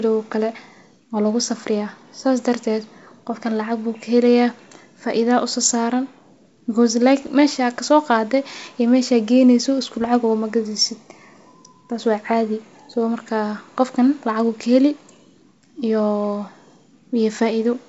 dhow kale oo lagu safraya saas darteed qofkan lacag buug keelaya faa iida u sasaaran go'o si laakiin meesha ka soo qaaday i meesha geenee suus ku lacago ma gadiisid. Taas wacadiisu markaa qofkani lacagu keeli ioo iyo faa iido.